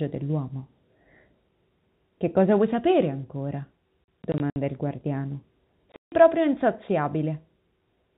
dell'uomo. Che cosa vuoi sapere ancora? domanda il guardiano. Sei proprio insaziabile.